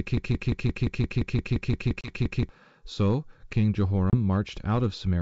So King Jehoram marched out of Samaria